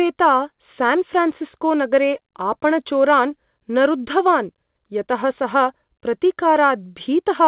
स्यान् फ़्रान्सिस्कोनगरे आपणचोरान् न रुद्धवान्, यतः सः प्रतिकारात् भीतः